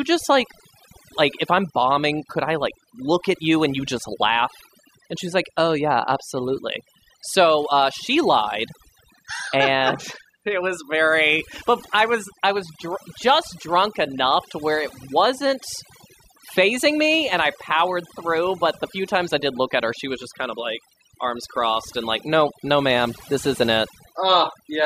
just like like if I'm bombing, could I like look at you and you just laugh? And she's like, "Oh yeah, absolutely." So uh, she lied, and it was very. But I was I was dr- just drunk enough to where it wasn't fazing me, and I powered through. But the few times I did look at her, she was just kind of like arms crossed and like, "No, no, ma'am, this isn't it." Oh